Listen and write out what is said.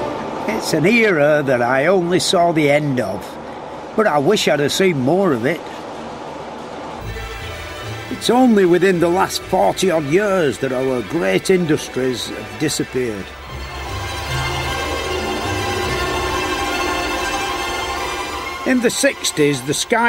It's an era that I only saw the end of, but I wish I'd have seen more of it. It's only within the last 40 odd years that our great industries have disappeared. In the 60s, the